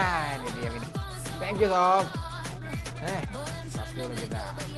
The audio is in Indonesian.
Nah, ini dia minuman Thank you sob. Eh, pas dulu kita.